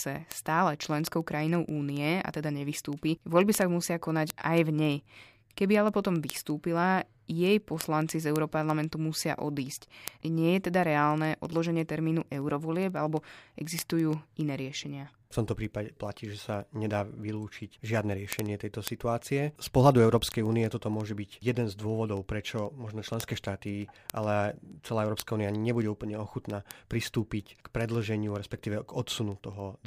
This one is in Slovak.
stále členskou krajinou únie a teda nevystúpi, voľby sa musia konať aj v nej. Keby ale potom vystúpila, jej poslanci z Európarlamentu musia odísť. Nie je teda reálne odloženie termínu eurovolieb alebo existujú iné riešenia? V tomto prípade platí, že sa nedá vylúčiť žiadne riešenie tejto situácie. Z pohľadu Európskej únie toto môže byť jeden z dôvodov, prečo možno členské štáty, ale celá Európska únia nebude úplne ochutná pristúpiť k predlženiu, respektíve k odsunu toho